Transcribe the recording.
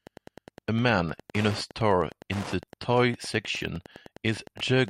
A man in a store in the toy section is juggling